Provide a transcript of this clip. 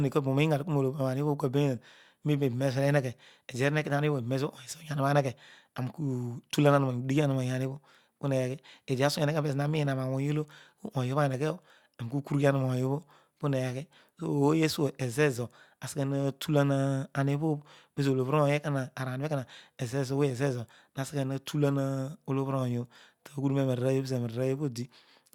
kuabe, uroin ghadio na heobhai kuabe otulan raybe ebunezo eheghe ezeheghe aduebhobh ezo oyahoobho ameghe akii edi asughruyan eko kezo ana roiin na oti ohy obho aneghe oh aani uki ukine ghaani reony obho p eylie so opy esiio ezoor ezoi aseghe ha tuhan cuiebhobh pezo olobh ikay ekaraoo arahie bho ekana ezorezor maseyhe natulah row olobull ony obho taghudurn eroaararooy obho pezo idi